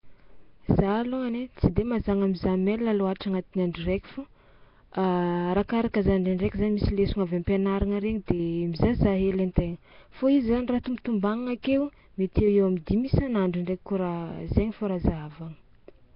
Za alôny ai tsy mazàgna mizaha mail loatra agnatin'ny andro raiky fo arakaraka zany ndraindraiky zany misy lesona avy am-pianaragna regny de mizahazaha hely an-tegna fô izy zany raha tombatombagnana akeo mety eo ho eo am'dimy isan'andro ndraiky koa raha zainy fo raha zahavagna.